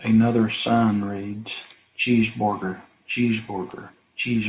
Another sign reads: Cheezborger, Cheezborger,